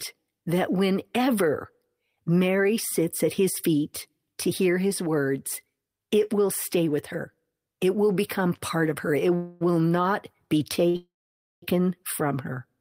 that whenever Mary sits at his feet to hear his words, it will stay with her. It will become part of her. It will not be taken from her.